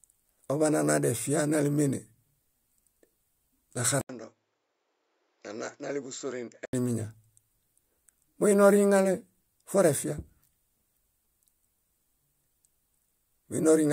aḃanana defia nálemene naxarendo nánaleḃusoren elimiña. Foinoriŋale forefia, foinoriŋale